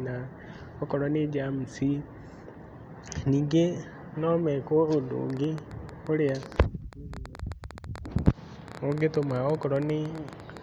okorwo nĩ jamci. Nyingĩ nomekwo ũndũ ũngĩ ũrĩa ũngĩtũma okorwo nĩ